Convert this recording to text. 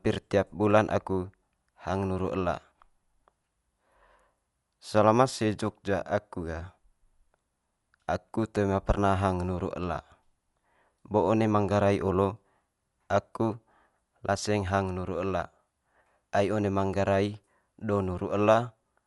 tiap bulan aku hang nuru ela, selama se jogja aku gah aku toe ma perna hang nuru ela, bo one manggarai olo aku laseng hang nuru ela ai one manggarai do nuru ela